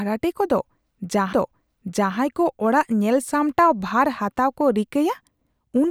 ᱵᱷᱟᱲᱟᱴᱮ ᱠᱚᱫᱚ ᱡᱟᱦᱟᱸᱭ ᱠᱚ ᱚᱲᱟᱜ ᱧᱮᱞ ᱥᱟᱢᱴᱟᱣ ᱵᱷᱟᱨ ᱦᱟᱛᱟᱣ ᱠᱚ ᱨᱤᱠᱟᱹᱭᱼᱟ